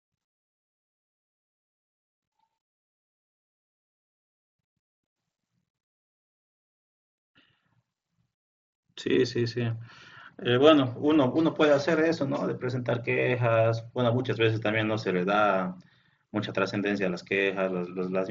Sí, sí, sí. Eh, bueno, uno, uno puede hacer eso, ¿no? De presentar quejas. Bueno, muchas veces también no se le da mucha trascendencia a las quejas, los- los- las